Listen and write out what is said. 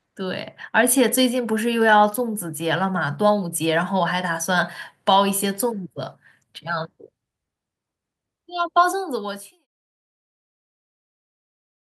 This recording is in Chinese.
对，而且最近不是又要粽子节了嘛，端午节，然后我还打算包一些粽子，这样。对啊，包粽子我去年就包了，粽子还挺好包的，就是